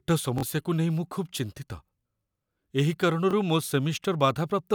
ପେଟ ସମସ୍ୟାକୁ ନେଇ ମୁଁ ଖୁବ୍ ଚିନ୍ତିତ, ଏହି କାରଣରୁ ମୋ ସେମିଷ୍ଟର ବାଧାପ୍ରାପ୍ତ